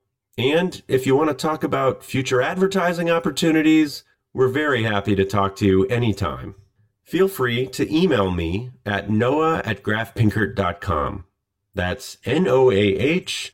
And if you want to talk about future advertising opportunities, we're very happy to talk to you anytime. Feel free to email me at noah at graffpinkert.com. That's N O A H